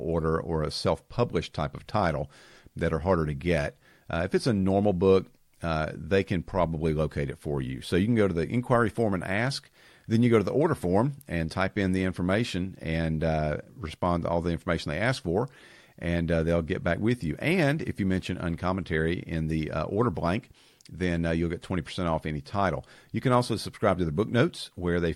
order or a self published type of title that are harder to get, uh, if it's a normal book, uh, they can probably locate it for you. So you can go to the inquiry form and ask. Then you go to the order form and type in the information and uh, respond to all the information they ask for, and uh, they'll get back with you. And if you mention uncommentary in the uh, order blank, then uh, you'll get 20% off any title. You can also subscribe to the book notes where they